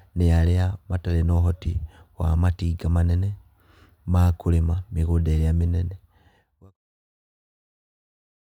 nĩ arĩa matarĩ na ũhoti wa matinga manene ma kũrĩma mĩgũnda ĩrĩa mĩnene, ũgakora rĩu mahũthagĩra ng'ombe tondũ